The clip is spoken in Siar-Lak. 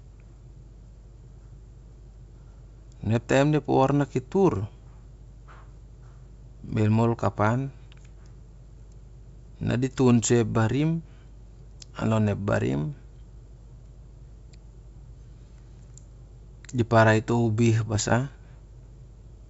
Na ep taim na wor na ki tur, bel ma ol kapan. Na di tun soi ep barim, an lon ep barim. Di parai to' ubeh basa,